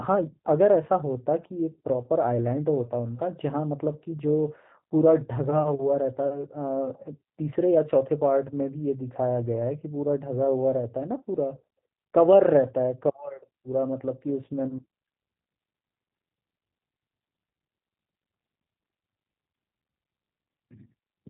हाँ अगर ऐसा होता कि एक प्रॉपर आइलैंड होता उनका जहाँ मतलब कि जो पूरा ढगा हुआ रहता है, अ, तीसरे या चौथे पार्ट में भी ये दिखाया गया है कि पूरा ढगा हुआ रहता है ना पूरा कवर रहता है कवर पूरा मतलब कि उसमें